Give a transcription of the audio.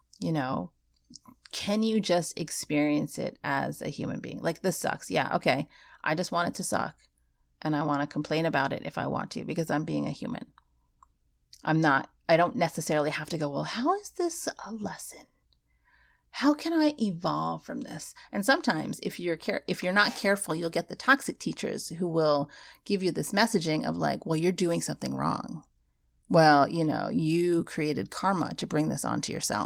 You know, can you just experience it as a human being? Like, this sucks. Yeah, okay. I just want it to suck. And I want to complain about it if I want to because I'm being a human. I'm not, I don't necessarily have to go, well, how is this a lesson? how can I evolve from this? And sometimes if you're care- if you're not careful, you'll get the toxic teachers who will give you this messaging of like, well, you're doing something wrong. Well, you know, you created karma to bring this onto yourself.